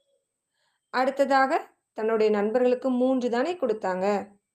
அடுத்ததாக தன்னுடைய நண்பர்களுக்கு மூன்று தானே கொடுத்தாங்க